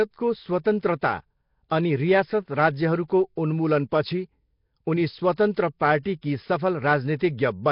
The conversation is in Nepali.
भारतको स्वतन्त्रता अनि रियासत राज्यहरूको उन्मूलनपछि, उनी स्वतन्त्र पार्टीकी सफल राजनीतिज्ञ